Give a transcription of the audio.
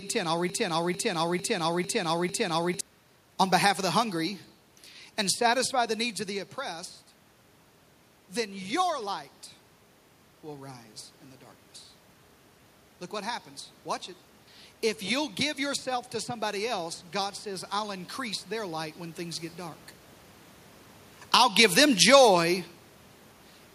and 10, I'll read on behalf of the hungry and satisfy the needs of the oppressed, then your light will rise in the darkness. Look what happens. Watch it. If you'll give yourself to somebody else, God says, I'll increase their light when things get dark. I'll give them joy